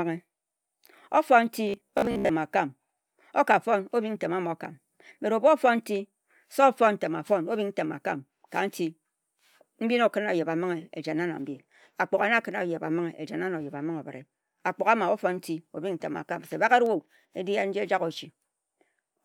Ofon nti, obing ntem akam. Oka-fon, obing ntem, a-mo-kim se ofon nti, obing ntem akam. Ka nti na nkara wut oyeba-mbinghe, mma na-a-ka-ra wut oyeba-mbinghe. Akpok-gha-ama-ofo nti, obing ntem akam se bak eru-we-o, eji-en nji ejak ochi.